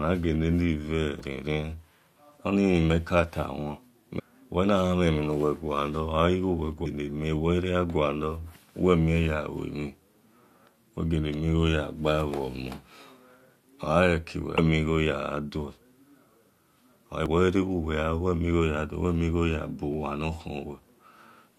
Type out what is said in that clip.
aighrlr liue norierien oni meka tawan-menawe wenagha mhen-mhinuwe gualor oghaligho wegualor mien-ebu-weghighagualor wimien yanlue mhin we ghele migho ya gbalo ghomon oghali eki weyan wemigho we migho yadua we migho yabowanokhonwe